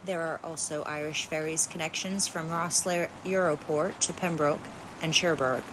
There are also Irish Ferries connections from Rosslare Europort to Pembroke and Cherbourg.